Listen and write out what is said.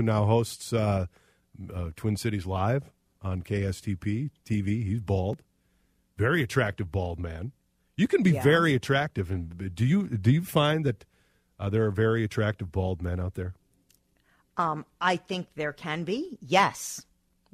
now hosts uh, uh, Twin Cities Live on KSTP TV. He's bald, very attractive bald man. You can be yeah. very attractive, and do you do you find that uh, there are very attractive bald men out there? Um, I think there can be. Yes.